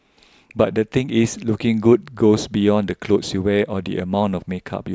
but the thing is looking good goes beyond the clothes you wear or the amount of makeup you